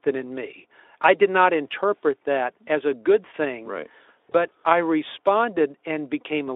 in me. I did not interpret that as a good thing. Right. But I responded and became a